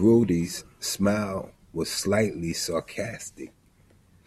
Brodie's smile was slightly sarcastic.